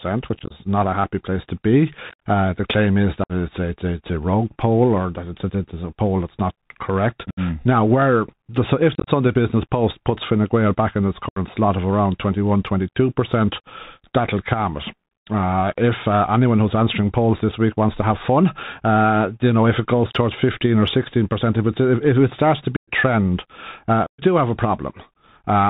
which is not a happy place to be. Uh, the claim is that it's a, it's a, it's a rogue poll or that it's a, it's a, poll that's not correct? Mm. Now, where the, if the Sunday Business Post puts Fine Gael back in its current slot of around 21 22%, that'll calm it. Uh, if uh, anyone who's answering polls this week wants to have fun, uh, you know, if it goes towards 15 or 16 percent, if, if, it starts to be trend, uh, do have a problem. Uh,